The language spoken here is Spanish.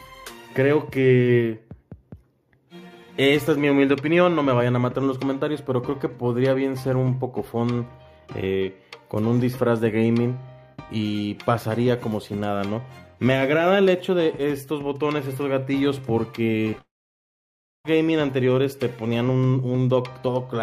Creo que esta es mi humilde opinión. No me vayan a matar en los comentarios, pero creo que podría bien ser un poco fun eh, con un disfraz de gaming y pasaría como si nada, ¿no? Me agrada el hecho de estos botones, estos gatillos, porque gaming anteriores te ponían un, dock todo